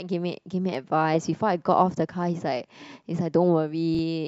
give me give me advice before I got off the car is like is like don't worry